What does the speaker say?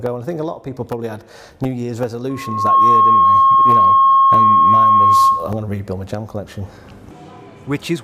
go. And I think a lot of people probably had New Year's resolutions that year, didn't they? You know, and mine was, I'm going to rebuild my jam collection. Which is